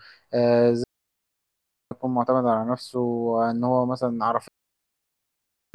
آه الذكرى يكون معتمد على نفسه وان هو مثلا عرفته